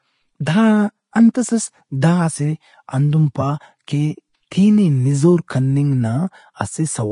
دا انتس اس؟ دا اسہ ہندن پا کہ تینے نزور کننگ نا اسہ